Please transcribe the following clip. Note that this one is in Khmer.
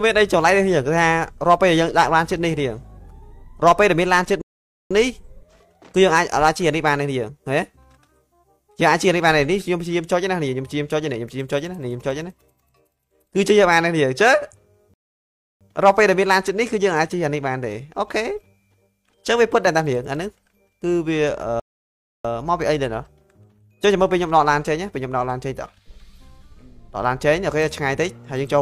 មានអីចម្លែកទេគ្នាគឺថារាល់ពេលយើងដាក់ឡានចិត្តនេះគ្នារាល់ពេលដែលមានឡានចិត្តនេះគឺយើងអាចអាចជានេះបាននេះយើងហ៎យើងអាចជានេះបាននេះខ្ញុំព្យាយាមចុចណានេះខ្ញុំព្យាយាមចុចណាខ្ញុំព្យាយាមចុចណានេះខ្ញុំចុចណាគឺជួយបាននេះយើងចឹងរាល់ពេលដែលមានឡានចិត្តនេះគឺយើងអាចជានេះបានទេអូខេចឹងវាពិតដែរតាយើងអានេះគឺវាមកពីអីដែរណោះចុះចាំមើលពេលខ្ញុំដកឡានចេញពេលខ្ញុំដកឡានចេញតោះដកឡានចេញអូខេឆ្ងាយតិចហើយយើងចុះ